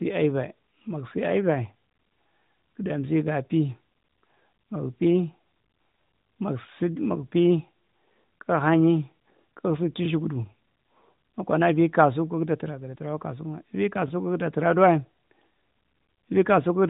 sie aivae mmug’sei aivae gudan’nzi gaa’pie mugpee mug’sudi mug’pee kug’lianyee kkugsidi tishukudu mwakana kasuku kug’traa guda traakwa kasuku’nyae evie kaasuku kugta traa’duwae evie kasuku kugta